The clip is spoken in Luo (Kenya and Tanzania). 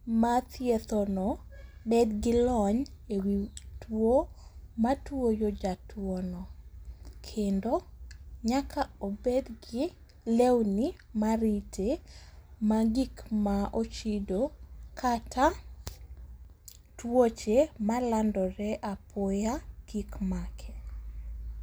mathiethono bed gi lony e wi tuwo matuoyo jatuwono. Kendo nyaka obed gi lewni marite ma gik ma ochido kata tuoche malandore apoya kik make.